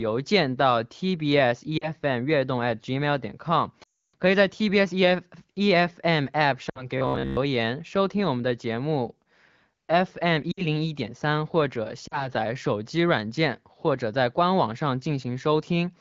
邮件到 tbs efm 悦动 at gmail 点 com，可以在 tbs e f efm app 上给我们留言，收听我们的节目。FM 一零一点三，或者下载手机软件，或者在官网上进行收听，